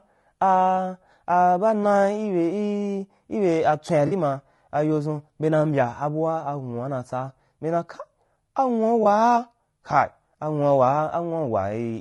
ko abaa na jijiu sosena tsalani ma a yoda i fin tswen abua anwua na tsaa bedan kai ahwua waa haī anwaa waa anw hawa i